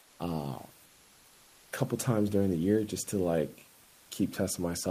a uh, couple times during the year just to like keep testing myself